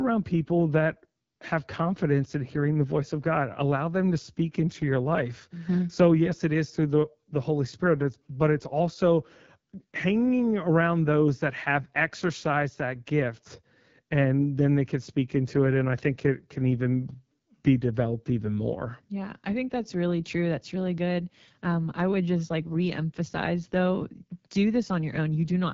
around people that have confidence in hearing the voice of God. Allow them to speak into your life. Mm-hmm. So yes, it is through the the Holy Spirit, but it's also hanging around those that have exercised that gift and then they can speak into it and i think it can even be developed even more. Yeah, I think that's really true. That's really good. Um, I would just like re emphasize though, do this on your own. You do not